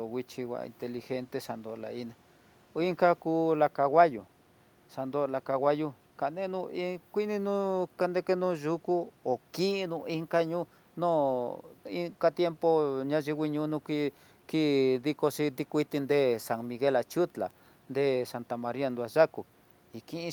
nguicho ngua inteligente xanto la iná o inka ku la canguallo, xanto la canguallo kaneno la kininó iin kuininó nanekeno yukú ho kino inka ñoo no inka tiempo, ña xhinguiñono ki ki dikoxiti kuiti nré, san miguel achutla de santa maria noyako, iin kixhi